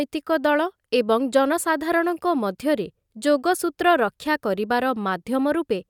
ଦଳ ଏବଂ ଜନସଧାରଣଙ୍କ ମଧ୍ୟରେ ଯୋଗସୂତ୍ର ରକ୍ଷା କରିବାର ମାଧ୍ୟମ ରୂପେ